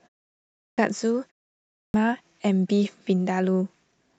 Kushikatsu Rajma and Beef Vindaloo